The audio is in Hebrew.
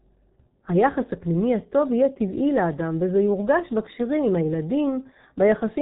היחס הפנימי הטוב יהיה טבעי לאדם, וזה יורגש בקשרים עם הילדים, ביחסים